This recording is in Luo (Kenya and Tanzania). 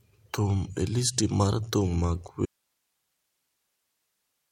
thum e listi mar thum mag